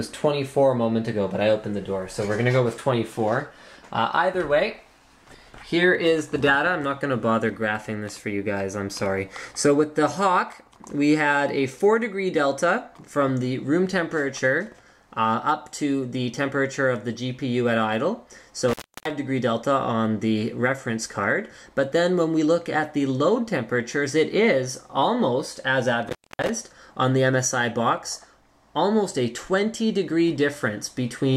was 24 a moment ago, but I opened the door, so we're gonna go with 24. Uh, either way, here is the data. I'm not gonna bother graphing this for you guys, I'm sorry. So with the Hawk, we had a four degree delta from the room temperature uh, up to the temperature of the GPU at idle, so degree delta on the reference card. But then when we look at the load temperatures, it is almost as advertised on the MSI box, almost a 20 degree difference between